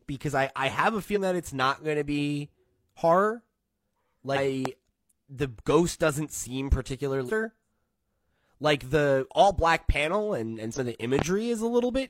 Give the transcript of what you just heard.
because I, I have a feeling that it's not gonna be horror. Like I the ghost doesn't seem particularly sinister. Like the all black panel and, and of the imagery is a little bit